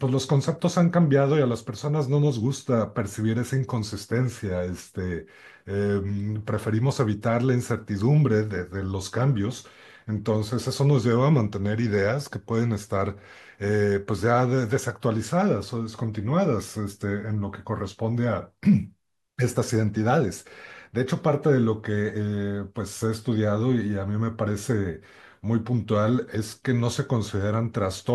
pues, los conceptos han cambiado y a las personas no nos gusta percibir esa inconsistencia. Este, em, preferimos evitar la incertidumbre de, de los cambios. Entonces, eso nos lleva a mantener ideas que pueden estar eh, pues ya de- desactualizadas o descontinuadas este, en lo que corresponde a estas identidades. De hecho, parte de lo que eh, pues he estudiado y a mí me parece muy puntual es que no se consideran trastornos,